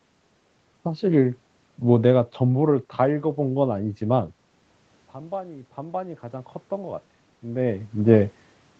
사실 뭐 내가 전부를 다 읽어본 건 아니지만 반반이 반반이 가장 컸던 것 같아. 근데 이제